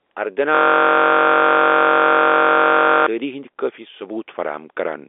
اردنارشورن روادٲری ہٕنٛدۍ کٲفی ثبوت فراہم کران۔